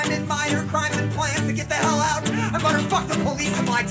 get the hell out I'm gonna fuck the police in my